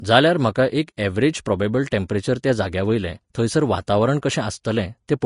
जाल्यार म्हाका एक ऍव्हरेज प्रॉबॅबल टॅम्परेचर त्या जाग्या वयलें, थंयसर वातावरण कशें आसतलें, तें